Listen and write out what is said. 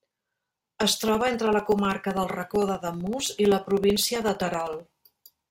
Es troba entre la comarca del Racó d'Ademús i la província de Terol.